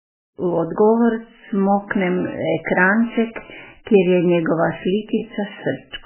V odgovor cmoknem ekranček, kjer je njegova slikica s srčkom.